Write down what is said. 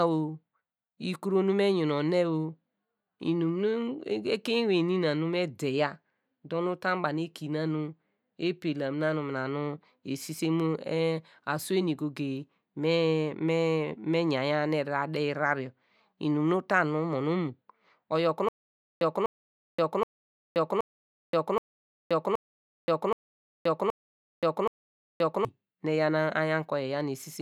o ikuro nu me yinone o, inum nu ekein ewey nina nu me deya dor nu uta banu eki na nu epelam nu esise mu asu eny goge me yanya nu eda de ahrar yor inum nu uta nu umon omo oyor okunu nu eyan ahiankwo yor eyan esisen